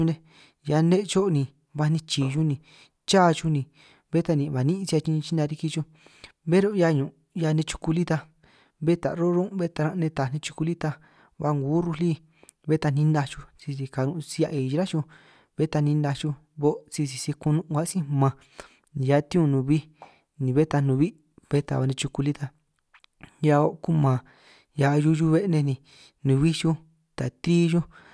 nej hiaj nne' cho' ni baj nichi xuj ni cha xuj ni bé ta ni ba niín' si achin china riki chuj, bé run' 'hia ñun' 'hia nej chuku lí ta bé ta run' run' bé ta ran' taaj nej chuku lí ta, ba 'ngo urruj lí bé ta ninaj xuj sisi karun' si a'i chiráj xuj bé ta ninaj xuj o' sisi si kuno' 'ngo atsi mmanj hiaj tiu nubij, ni bé taj nubi' bé ta ba nej chuku lí hiaj o' kuman hiaj ahiu hiu 'be' nej ni ni nubij xuj ta ti xuj